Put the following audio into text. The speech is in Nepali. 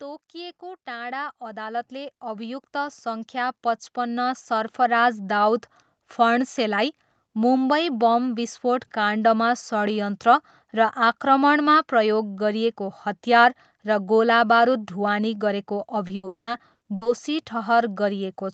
तोकिएको टाडा अदालतले अभियुक्त सङ्ख्या पचपन्न सर्फराज दाउद फणसेलाई मुम्बई बम विस्फोट काण्डमा षड्यन्त्र र आक्रमणमा प्रयोग गरिएको हतियार र गोलाबारुद ढुवानी गरेको अभियोगमा दोषी ठहर गरिएको